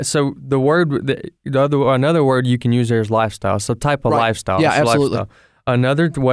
so the word the other another word you can use there is lifestyle so type of right. lifestyle yeah absolutely lifestyle. another